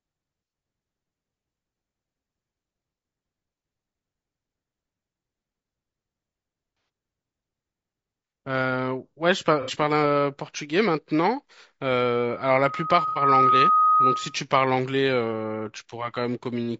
Euh, ouais, je, par- je parle euh, portugais maintenant. Euh, alors la plupart parlent anglais. Donc si tu parles anglais, euh, tu pourras quand même communiquer